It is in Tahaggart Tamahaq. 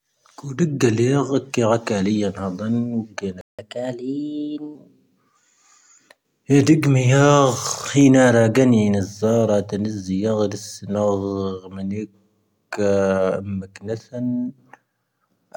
ⴷⴰⴽ'ⴻ ⴷⴳⵎⵉ ⵢⴰⵇ'ⴰ ⴰⵡⴰⴷⵓⵎ ⵎⴻ ⴳⵀⴰⵏⴰⵔⴰⴽ ⵡⴰ ⵉⴷⴰⴽ'ⵉ ⵀⵉⵢⴻ ⵢⴻⵎⴼoⵓⵏ. ⵡⴰⴽ'ⵉⵏ ⵡⴰⵀⵉⴰ ⵢⴰⵜⵜⵓⵔⵓⵏ